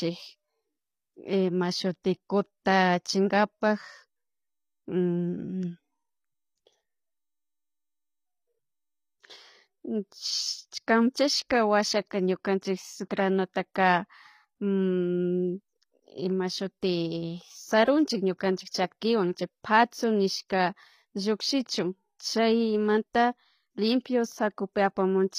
imashuti kutachinkapak canchashka washaka ñukanchik granutaka imashuti sarunchik ñukanchik chakiwan chay paszo nishka llukshichun chaymanta limpio sacupi apamunchik